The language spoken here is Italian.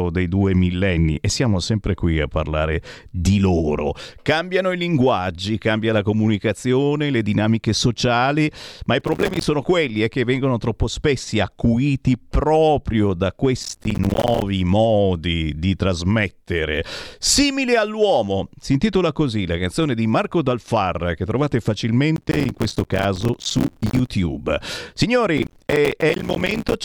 dei due millenni e siamo sempre qui a parlare di loro cambiano i linguaggi cambia la comunicazione le dinamiche sociali ma i problemi problemi sono quelli eh, che vengono troppo spessi acuiti proprio da questi nuovi modi di trasmettere. Simile all'uomo, si intitola così la canzone di Marco Dalfarra che trovate facilmente in questo caso su YouTube. Signori, è, è il momento